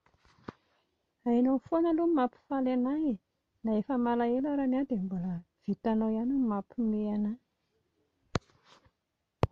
Hainao foana aloha ny mampifaly anà e, na efa malahelo ary aho dia mbola vitanao ihany ny mampiomehy anà